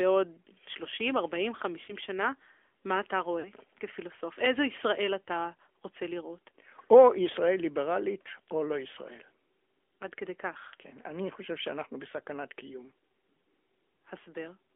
בעוד 30, 40, 50 שנה, מה אתה רואה כפילוסוף? איזו ישראל אתה רוצה לראות? או ישראל ליברלית או לא ישראל. עד כדי כך. כן, אני חושב שאנחנו בסכנת קיום. הסבר.